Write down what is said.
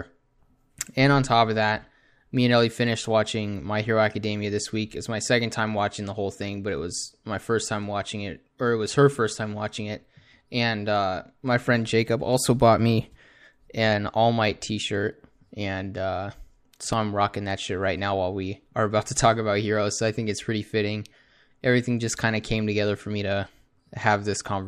And on top of that, me and Ellie finished watching My Hero Academia this week. It's my second time watching the whole thing, but it was my first time watching it, or it was her first time watching it. And uh, my friend Jacob also bought me an All Might t shirt. And uh, so I'm rocking that shit right now while we are about to talk about Heroes. So I think it's pretty fitting everything just kind of came together for me to have this